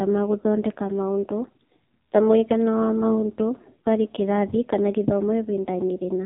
ma gũthondeka maũndũ (ta mũigana wa maũndũ harĩ kĩrathi / gĩthomo ihinda-inĩ rĩna).